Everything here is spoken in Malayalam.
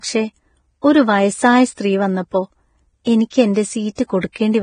പക്ഷെ ഒരു വയസ്സായ സ്ത്രീ വന്നപ്പോ എനിക്ക് എന്‍റെ സീറ്റ് കൊടുക്കേണ്ടിവന്നു